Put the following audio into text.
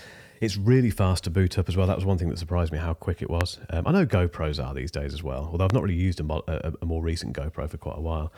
it's really fast to boot up as well. That was one thing that surprised me how quick it was. Um, I know GoPros are these days as well, although I've not really used a, mo- a, a more recent GoPro for quite a while.